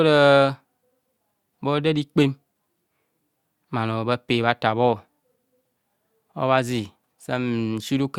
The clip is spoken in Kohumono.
ora bho da rikpem bhano bhape bha tabho obhazi san surukor